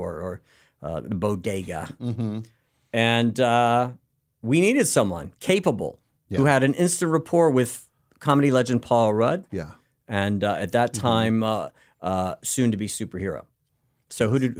or uh, the bodega. Mm-hmm. And uh, we needed someone capable yeah. who had an instant rapport with comedy legend Paul Rudd. Yeah. And uh, at that mm-hmm. time, mm-hmm. soon to be superhero. So who did